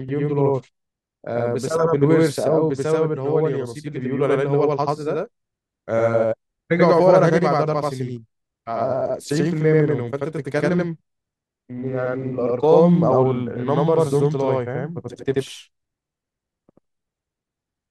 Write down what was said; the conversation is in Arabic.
مليون دولار آه، بسبب الورث او بسبب اللي هو النصيب اللي بيقولوا عليه اللي هو الحظ ده آه، رجعوا فقراء تاني بعد اربع سنين آه، آه، 90% منهم فانت بتتكلم إن يعني الارقام او النمبرز دونت لاي فاهم ما بتكتبش